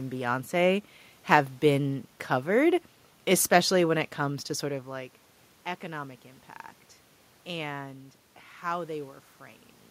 and Beyonce have been covered, especially when it comes to sort of like economic impact and how they were framed.